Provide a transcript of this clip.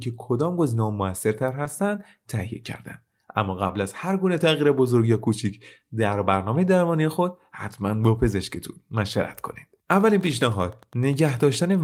کدام گزینه‌ها موثرتر هستند تهیه کردند. اما قبل از هر گونه تغییر بزرگ یا کوچیک در برنامه درمانی خود حتما با پزشکتون مشورت کنید اولین پیشنهاد نگه داشتن وزن